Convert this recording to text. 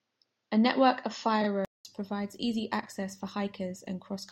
A network of fire roads provides easy access for hikers and cross-country